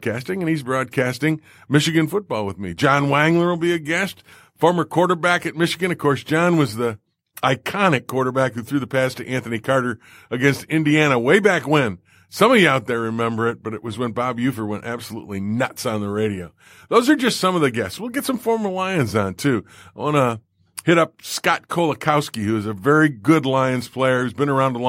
broadcasting, and he's broadcasting Michigan football with me. John Wangler will be a guest, former quarterback at Michigan. Of course, John was the iconic quarterback who threw the pass to Anthony Carter against Indiana way back when some of you out there remember it, but it was when Bob Ufer went absolutely nuts on the radio. Those are just some of the guests. We'll get some former Lions on too. I want to hit up Scott Kowalkowski, who is a very good Lions player who's been around a